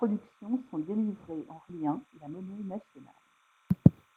production sont délivrés en brésilien, la monnaie nationale.